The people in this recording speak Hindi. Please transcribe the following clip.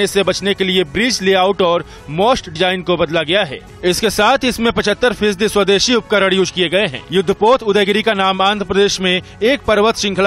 से बचने के लिए ब्रिज लेआउट और मोस्ट डिजाइन को बदला गया है इसके साथ इसमें पचहत्तर फीसदी स्वदेशी उपकरण यूज किए गए हैं युद्धपोत उदयगिरी का नाम आंध्र प्रदेश में एक पर्वत श्रृंखला